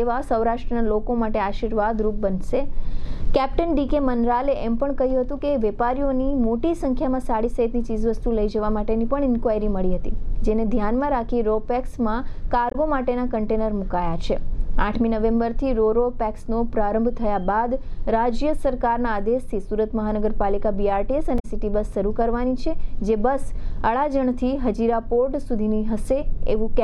સેવા સૌરાષ્ટ્રના લોકો માટે આશીર્વાદરૂપ બનશે કેપ્ટન ડી કે મનરાલે એમ પણ કહ્યું હતું કે વેપારીઓની મોટી સંખ્યામાં સાડી સહિતની ચીજવસ્તુ લઈ જવા માટેની પણ ઇન્કવાયરી મળી હતી જેને ધ્યાનમાં રાખી રોપેક્સમાં કાર્ગો માટેના કન્ટેનર મુકાયા છે આઠમી નવેમ્બરથી રોરો પેક્સનો પ્રારંભ થયા બાદ રાજ્ય સરકારના આદેશથી સુરત મહાનગરપાલિકા બીઆરટીએસ અને સિટી બસ શરૂ કરવાની છે જે બસ અડાજણથી હજીરા પોર્ટ સુધીની હશે એવું